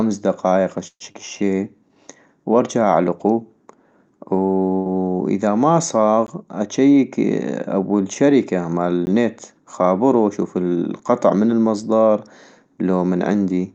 خمس دقايق هشكل شي، وارجع اعلقو - اووو اذا ما صاغ اجيك ابو الشركة مال نت، اخابرو اغشع القطع من المصدر لو من عندي